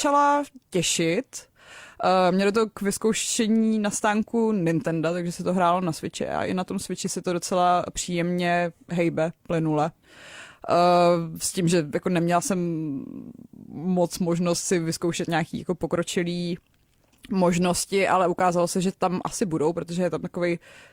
začala těšit. Eh, měli to k vyzkoušení na stánku Nintendo, takže se to hrálo na Switchi a i na tom Switchi se to docela příjemně hejbe, plynule. S tím, že jako neměla jsem moc možnost si vyzkoušet nějaký jako pokročilý možnosti, ale ukázalo se, že tam asi budou, protože je tam takový